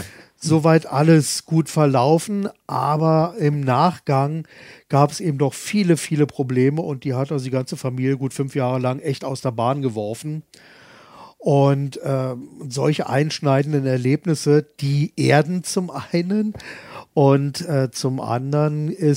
Soweit alles gut verlaufen, aber im Nachgang gab es eben doch viele, viele Probleme und die hat also die ganze Familie gut fünf Jahre lang echt aus der Bahn geworfen. Und äh, solche einschneidenden Erlebnisse, die erden zum einen und äh, zum anderen ist